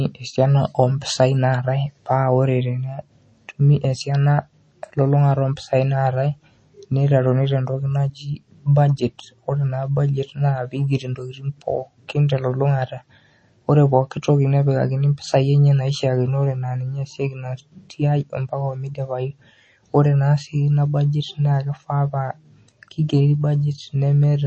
esiana ompisai naatae paa ore tenetumi esiana elulung'ata ompisai naatae niteruni tentoki naji budget, ore ina budget naa pigeri ntokitin pookin telulungata ore pooki toki nepikakini mpisai enye naishiakinore naa ninye easieki ina siai ompaka miipayu . Ore naa sii budget naa kifaa kegeri budget nemeeta